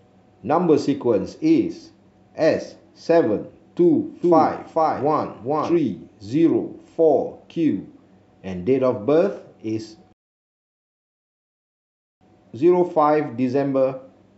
number sequence is S seven two five one three zero four Q and date of birth is zero five December